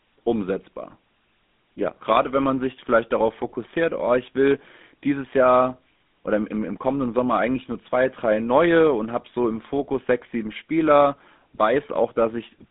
umsetzbar. Ja. Gerade wenn man sich vielleicht darauf fokussiert, oh, ich will dieses Jahr oder im, im kommenden Sommer eigentlich nur zwei, drei neue und habe so im Fokus sechs, sieben Spieler, weiß auch, dass ich,